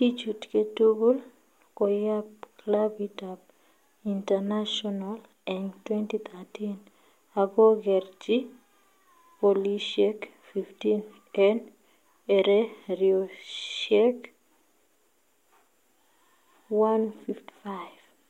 kichutkeee tugull koyap klapit ap Internacional en 2013 agogerchi golisiek 15 en ereriosiek 155